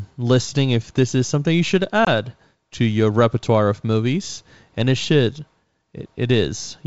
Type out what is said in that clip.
listening. If this is something you should add to your repertoire of movies, and it should it, it is.